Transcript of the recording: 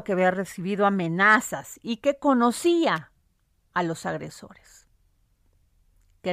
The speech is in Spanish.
que había recibido amenazas y que conocía a los agresores que